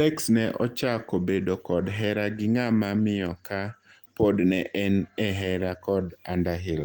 Alex ne ochako bedo kod hera gi ng'ama miyo ka pod ne en e hera kod Underhill.